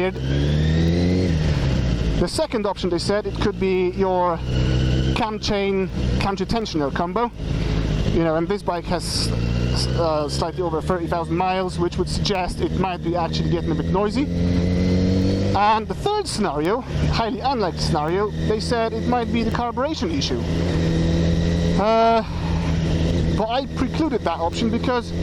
The second option they said it could be your cam chain counter tensioner combo. You know, and this bike has uh, slightly over 30,000 miles, which would suggest it might be actually getting a bit noisy. And the third scenario, highly unlikely scenario, they said it might be the carburation issue. Uh, but I precluded that option because